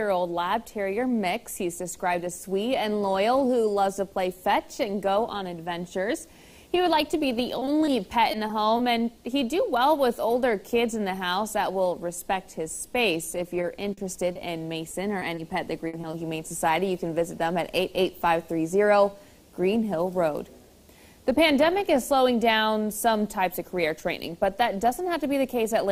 year old lab terrier mix. He's described as sweet and loyal who loves to play fetch and go on adventures. He would like to be the only pet in the home, and he'd do well with older kids in the house that will respect his space. If you're interested in Mason or any pet at the Green Hill Humane Society, you can visit them at 88530 Green Hill Road. The pandemic is slowing down some types of career training, but that doesn't have to be the case at